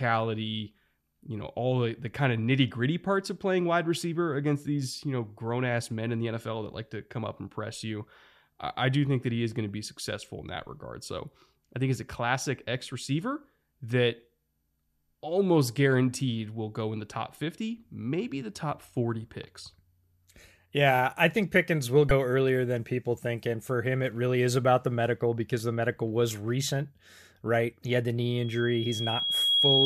physicality, you know all the, the kind of nitty gritty parts of playing wide receiver against these you know grown ass men in the NFL that like to come up and press you. I, I do think that he is going to be successful in that regard. So I think he's a classic X receiver that almost guaranteed will go in the top 50, maybe the top 40 picks. Yeah, I think Pickens will go earlier than people think. And for him, it really is about the medical because the medical was recent right? He had the knee injury. He's not fully